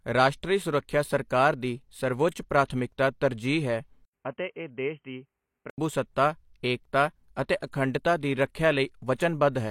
ਰਾਸ਼ਟਰੀ ਸੁਰੱਖਿਆ ਸਰਕਾਰ ਦੀ ਸਰਵਉੱਚ ਪ੍ਰਾਥਮਿਕਤਾ ਤਰਜੀਹ ਹੈ ਅਤੇ ਇਹ ਦੇਸ਼ ਦੀ ਪ੍ਰਭੂਸੱਤਾ, ਏਕਤਾ ਅਤੇ ਅਖੰਡਤਾ ਦੀ ਰੱਖਿਆ ਲਈ ਵਚਨਬੱਧ